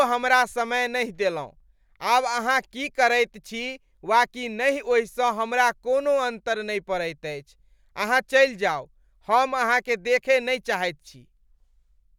हमरा समय नहि देलहुँ। आब अहाँ की करैत छी वा की नहि ओहिसँ हमरा कोनो अन्तर नहि पड़ैत अछि। अहाँ चलि जाउ, हम अहाँकेँ देखय नहि चाहैत छी।